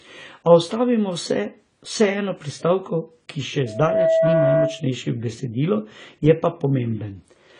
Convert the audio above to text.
A ustavimo se vseeno pri stavku, ki še zdaleč ni najmočnejši v besedilu, je pa pomemben.